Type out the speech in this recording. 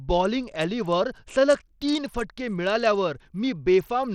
bowling ॲलीवर सलग तीन फटके मिळाल्यावर मी बेफाम